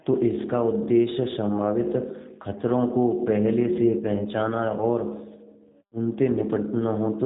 तो इसका उद्देश्य संभावित खतरों को पहले से पहचानना और उनसे निपटना होता